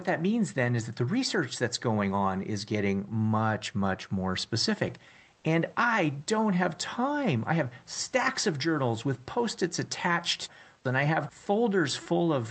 that means then is that the research that's going on is getting much much more specific and I don't have time. I have stacks of journals with post its attached, and I have folders full of